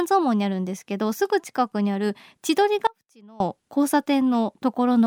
蔵門にあるんですけどすぐ近くにある千鳥ヶの交差点のところの